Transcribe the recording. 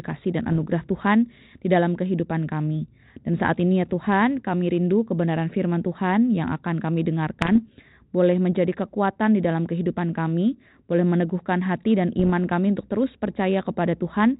kasih dan anugerah Tuhan di dalam kehidupan kami. Dan saat ini ya Tuhan, kami rindu kebenaran firman Tuhan yang akan kami dengarkan boleh menjadi kekuatan di dalam kehidupan kami, boleh meneguhkan hati dan iman kami untuk terus percaya kepada Tuhan